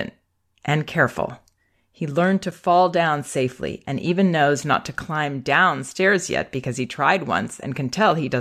and careful. He learned to fall down safely and even knows not to climb down stairs yet because he tried once and can tell he